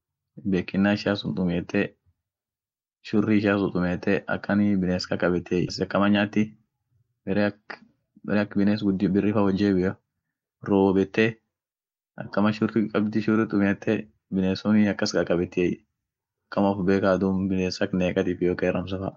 ufbekinna ishia sun tumiete, shurri ishia sun tumiete akanii biness kakabetiey biness akama nyaati, bere ak bere ak biness birri fa wojebbbio roobete, akam shurri kabdi shurri tumiete, biness sunii akas kakabetiey akama uf beeka duum biness ak neeqa iyyo qeramsa fa.